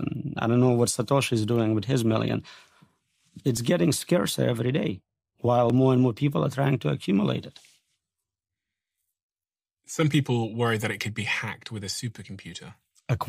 I don't know what Satoshi is doing with his million it's getting scarcer every day while more and more people are trying to accumulate it. Some people worry that it could be hacked with a supercomputer. A